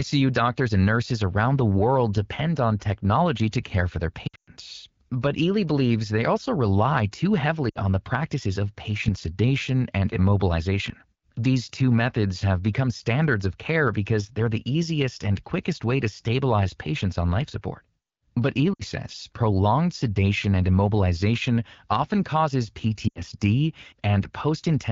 ICU doctors and nurses around the world depend on technology to care for their patients. But Ely believes they also rely too heavily on the practices of patient sedation and immobilization. These two methods have become standards of care because they're the easiest and quickest way to stabilize patients on life support. But Ely says prolonged sedation and immobilization often causes PTSD and post intensive